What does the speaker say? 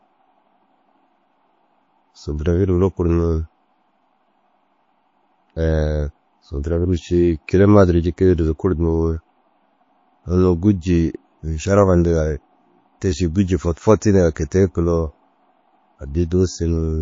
simbulagii ru rukur ni sumbulagii ru ši kilemat duro yikii ru zukur ni unnu « gûji šarafa » yindigaa te ši « gûji fotfotii » yindigaa ye kôi tee- u guroo addii duusu ni.